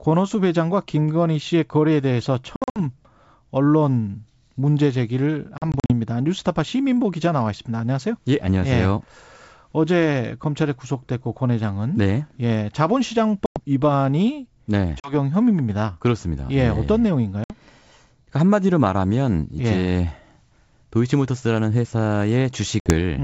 권오수 회장과 김건희 씨의 거래에 대해서 처음 언론 문제 제기를 한 분입니다. 뉴스타파 시민보 기자 나와 있습니다. 안녕하세요. 예, 안녕하세요. 예, 어제 검찰에 구속됐고 권 회장은 네. 예, 자본시장법 위반이 네. 적용 혐의입니다. 그렇습니다. 예, 네. 어떤 내용인가요? 그러니까 한마디로 말하면 예. 이제 예. 도이치모터스라는 회사의 주식을